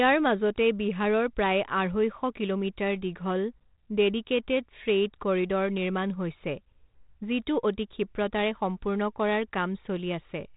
ইয়াৰ মাজতে বিহাৰৰ প্ৰায় আঢ়ৈইশ কিলোমিটাৰ দীঘল ডেডিকেটেট ফ্ৰেইট কৰিড ৰ নিৰ্মাণ হৈছে, যিটো অতি ক্ষীপ্ৰতাৰে সম্পূৰ্ণ কৰাৰ কাম চলি আছে।